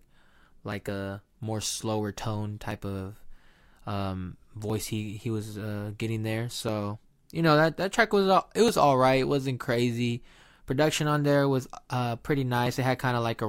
like a more slower tone type of um voice he he was uh, getting there. So you know that that track was all, it was all right. It wasn't crazy production on there was uh, pretty nice. It had kind of like a